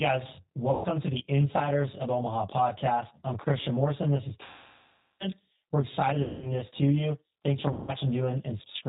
guys, welcome to the Insiders of Omaha podcast. I'm Christian Morrison. This is We're excited to this to you. Thanks for watching, viewing, and subscribing.